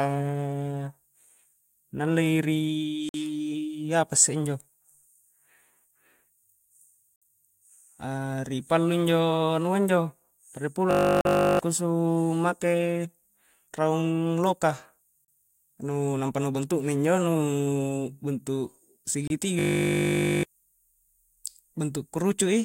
na allei ri apa isse injo ri pallu injo anua injo pare pulu'a bungkusu make raung loka nu nampa nu na bentu'na injo bentu' segitiga bentu' kerucu' i.